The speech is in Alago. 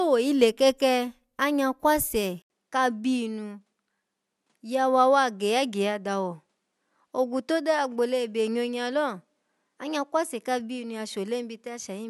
woyi lekeke, anyakwase kabiyinu ya wawa geyagye ya dawo ogwutoda ya gbola ebe nyonya lo, anyakwase kabiyinu pini ya shole hin bita, shayi hin